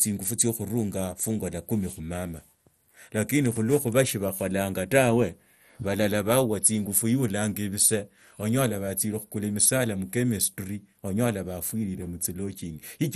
tsingufu tsiokhurungu fungu la kumi khumama. lakini khulw khuba smbakholanga tawe, balala bauwa tsingufu lulanga bisee onyola bahtsire khukula misala mukemestry nonyahola barwirira mulsilajini